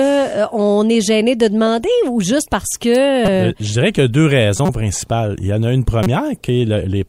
euh, on est gêné de demander ou juste parce que... Euh, euh, je dirais qu'il y a deux raisons principales. Il y en a une première qui est les